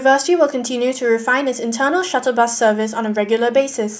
university will continue to refine its internal shuttle bus service on a regular basis